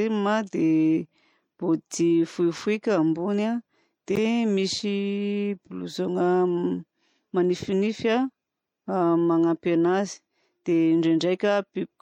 dia body fohifohika ambony dia misy blouson manifinify manampy dia ndraindraika ampiako